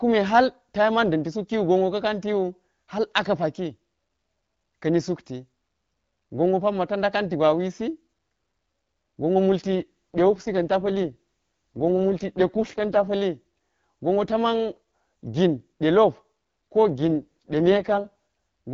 kume har ta̱ye ma̱n danta sukkiu gonwo ka̱ ta̱ntiwu ha̱r aka̱ pa̱ki ka̱ni sukti, gonwo pa̱nma̱ ta̱da ka̱nti gwa̱wisi, gonwo wutti ɗe wupsika̱n ta̱ pa̱llin gonwo wutti ɗe kur ka̱n ta̱ pa̱lli, gonwo ta̱ma̱n gil